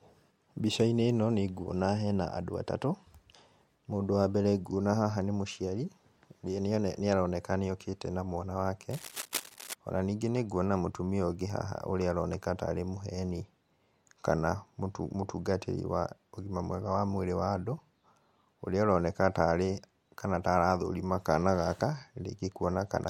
Mbica-inĩ ĩno nĩnguona hena andũ atatũ. Mũndũ wa mbere nguona haha nĩ mũciari na nginya nĩaroneka nĩokĩte na mwana wake, ona ningĩ nĩnguona mũtumia ũngĩ haha ũrĩa ũroneka ta arĩ mũheyani kana mũtungatĩri wa ũgima mwega wa mwĩrĩ wa andũ, ũrĩa ũroneka ta arathũrima kana gaka kuona kana